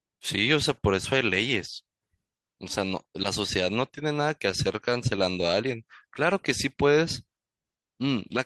Sí, o sea, por eso hay leyes. O sea, no, la sociedad no tiene nada que hacer cancelando a alguien. Claro que sí puedes. Mm, la